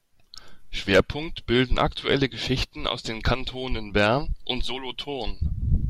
Schwerpunkt bilden aktuelle Geschichten aus den Kantonen Bern und Solothurn.